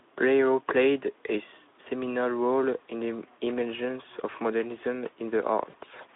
Pierrot played a seminal role in the emergence of Modernism in the arts.